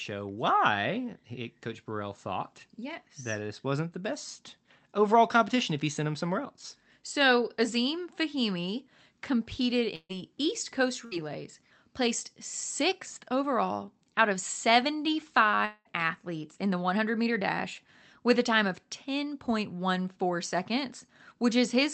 show why Coach Burrell thought yes that this wasn't the best overall competition if he sent him somewhere else. So Azim Fahimi competed in the East Coast Relays, placed sixth overall out of 75 athletes in the 100 meter dash with a time of 10.14 seconds, which is his